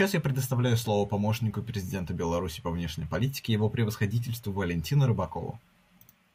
я предоставляю слово помощнику президента Беларуси по внешней политике Его Превосходительству Валентину Рыбакову.